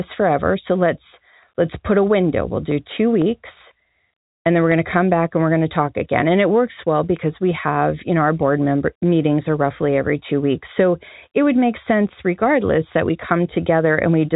this forever. So let's let's put a window. We'll do two weeks and then we're going to come back and we're going to talk again. And it works well because we have, you know, our board member meetings are roughly every two weeks. So it would make sense regardless that we come together and we